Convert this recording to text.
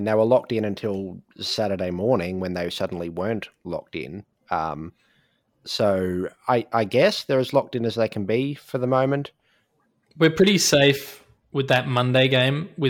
they were locked in until Saturday morning when they suddenly weren't locked in. Um, so I, I guess they're as locked in as they can be for the moment. We're pretty safe with that Monday game with